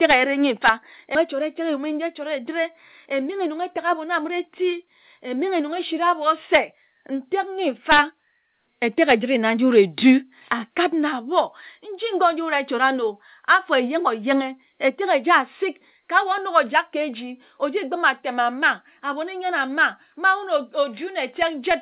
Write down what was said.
ntek eyire nyi mfa echora eyume etek ekpi ntek eyire emenghe nong etak abon amira eti emenghe nong esira abor se ntek nyi mfa etek ejira na nji wud edu akard na abor nji ngor nji wud achora anor p afor ejenghe ajenghe etek eja asik ka wae onok ojak ke eji oji gbime atem ama aboniyen ama ma wun odu nne etek jid